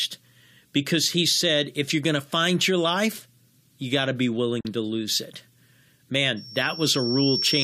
because he said, if you're going to find your life, you got to be willing to lose it man, that was a rule change